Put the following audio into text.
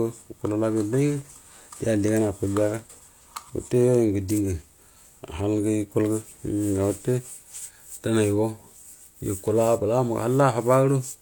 a guku lau labia lay ngwə die alligan’a akuəlja ga, wutə you yungə dəngə hal gə yukurlgə, uhm ga water denay go yukula bəla muga halla huba guəro,